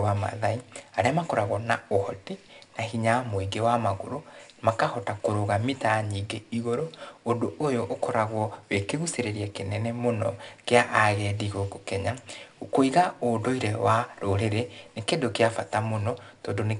rwa mathai arĩa makoragwo na ũhoti na hinya mũingĩ wa magũrũ, makahota kũrũga mita nyingĩ igũrũ ũndũ ũyũ ũkoragwo wĩ kĩguucĩrĩria kĩnene mũno kĩa agendi gũkũ Kenya. Kũiga ũndũire wa ndũrĩrĩ nĩ kĩndũ gĩa bata mũno tondũ nĩ